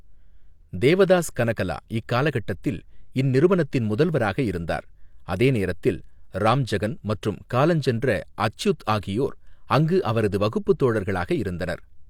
தேவதாஸ் கனகலா இக்காலகட்டத்தில் இந்நிறுவனத்தின் முதல்வராக இருந்தார், அதே நேரத்தில் ராம்ஜகன் மற்றும் காலஞ்சென்ற அச்யுத் ஆகியோர் அங்கு அவரது வகுப்புத் தோழர்களாக இருந்தனர்.